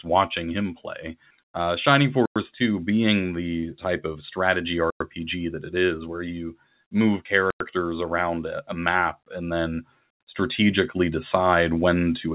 watching him play. Uh, Shining Force 2 being the type of strategy RPG that it is, where you move characters around a, a map and then strategically decide when to